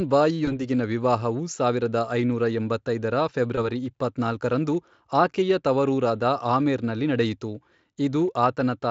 ಬಾಯಿಯೊಂದಿಗಿನ ವಿವಾಹವು, ಸಾವಿರದ ಐನೂರ ಎಂಬತ್ತೈದರ ಫೆಬ್ರವರಿ ಇಪ್ಪತ್ನಾಲ್ಕರಂದು, ಆಕೆಯ ತವರೂರಾದ ಆಮೇರ್ನಲ್ಲಿ ನಡೆಯಿತು, ಇದು ಆತನ